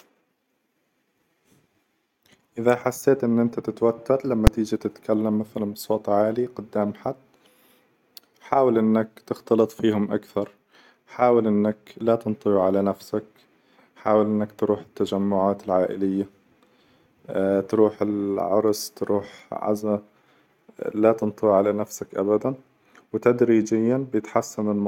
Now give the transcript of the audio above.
إذا حسيت إن إنت تتوتر لما تيجي تتكلم مثلا بصوت عالي قدام حد حاول إنك تختلط فيهم أكثر، حاول إنك لا تنطوي على نفسك، حاول إنك تروح التجمعات العائلية، تروح العرس، تروح عزى، لا تنطوي على نفسك أبدا، وتدريجياً بيتحسن